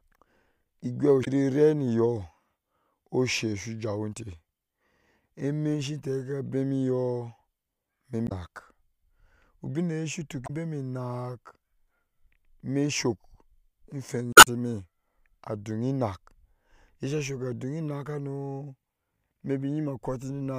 Igwashi niraiŋe yɔɔ oshe su jahwete emi shin tike ebɔɔmiyɔɔ mi nak ubinyeh su tuk ebɛmɛ nak mi sok ehweŋ amatemi adoŋ enak eye sa soka doŋe enakanu mi babe nima kwate ninak